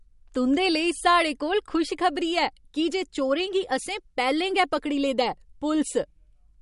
तुं'दे लेई साढ़े कोल खुश खबरी ऐ की जे चोरें गी असें पैह्लें गै पकड़ी लेदा ऐ। पुलस